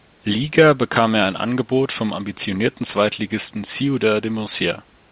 Liga bekam er ein Angebot vom ambitionierten Zweitligisten Ciudad de Murcia.